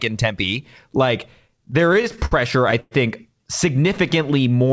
in Tempe, like there is pressure, I think, significantly more